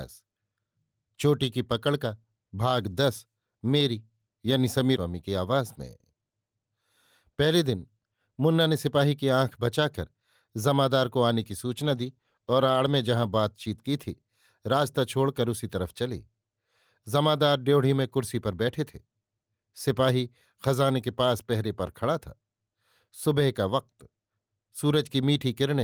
चोटी की पकड़ का भाग दस मेरी यानी समीर गोस्वामी की आवाज में पहले दिन मुन्ना ने सिपाही की आंख बचाकर जमादार को आने की सूचना दी और आड़ में जहां बातचीत की थी रास्ता छोड़कर उसी तरफ चली जमादार ड्योढ़ी में कुर्सी पर बैठे थे सिपाही खजाने के पास पहरे पर खड़ा था सुबह का वक्त सूरज की मीठी किरणें